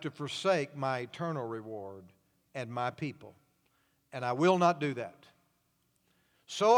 to forsake my eternal reward and my people. And I will not do that. So